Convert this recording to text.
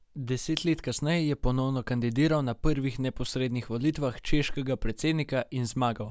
Deset let kasneje je ponovno kandidiral na prvih neposrednih volitvah češkega predsednika in zmagal.